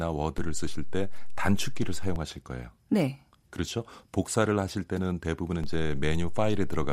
워드를 쓰실 때 단축키를 사용하실 거예요. 네. 그렇죠. 복사를 하실 때는 대부분 이제 메뉴 파일에